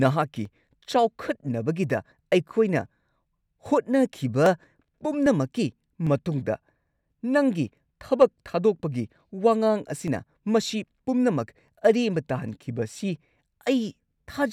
ꯅꯍꯥꯛꯀꯤ ꯆꯥꯎꯈꯠꯅꯕꯒꯤꯗ ꯑꯩꯈꯣꯏꯅ ꯍꯣꯠꯅꯈꯤꯕ ꯄꯨꯝꯅꯃꯛꯀꯤ ꯃꯇꯨꯡꯗ, ꯅꯪꯒꯤ ꯊꯕꯛ ꯊꯥꯗꯣꯛꯄꯒꯤ ꯋꯥꯉꯥꯡ ꯑꯁꯤꯅ ꯃꯁꯤ ꯄꯨꯝꯅꯃꯛ ꯑꯔꯦꯝꯕ ꯇꯥꯍꯟꯈꯤꯕꯁꯤ ꯑꯩ ꯊꯥꯖꯕ